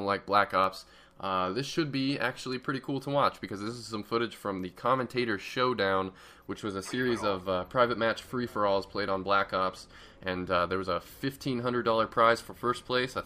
like Black Ops, uh, this should be actually pretty cool to watch because this is some footage from the Commentator Showdown, which was a series of uh, private match free-for-alls played on Black Ops, and uh, there was a $1,500 prize for first place, a